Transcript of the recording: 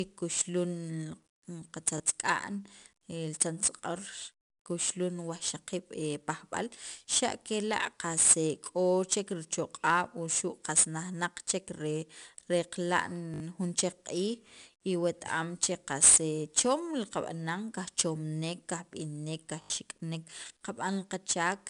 kuxulun qatzatzak'an, li tzantzaq'or kuxlun wajxaqiib' pajb'al xa' kela' qas k'o chek richoq'ab' wuxu' qas najnaq chek reqla'n jun chek q'iij iwet am che qas chom qab'anan qajchomnek, kajb'inek kajxik'nek qab'an qachaak